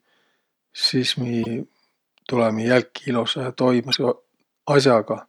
sis mi tulõmiq jälki ilosahe toimõ seo as'aga